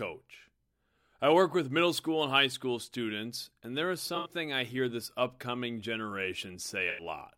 coach. I work with middle school and high school students, and there is something I hear this upcoming generation say lot